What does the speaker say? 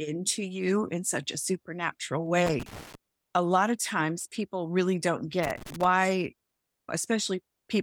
into you in such a supernatural way. A lot of times people really don't get why, especially people